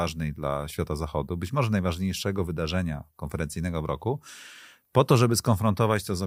ważnej dla świata zachodu, być może najważniejszego wydarzenia konferencyjnego w roku. Po to, żeby skonfrontować to z